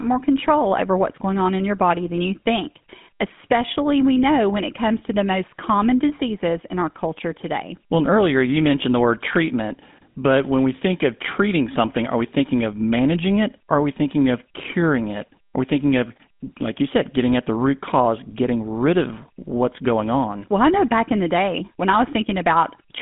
more control over what's going on in your body than you think, especially we know when it comes to the most common diseases in our culture today. Well, earlier you mentioned the word treatment, but when we think of treating something, are we thinking of managing it? Or are we thinking of curing it? Are we thinking of, like you said, getting at the root cause, getting rid of what's going on? Well, I know back in the day when I was thinking about